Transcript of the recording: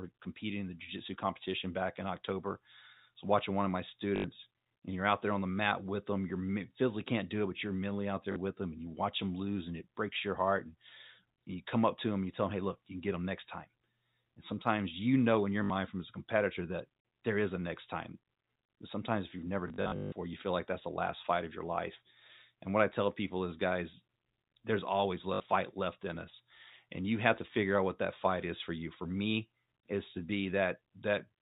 competing in the jiu-jitsu competition back in October. So watching one of my students and you're out there on the mat with them, you're physically can't do it, but you're mentally out there with them and you watch them lose and it breaks your heart. And you come up to them, you tell them, Hey, look, you can get them next time. And sometimes you know in your mind from as a competitor that there is a next time. But sometimes if you've never done it before, you feel like that's the last fight of your life. And what I tell people is, guys, there's always a fight left in us and you have to figure out what that fight is for you. For me, is to be that that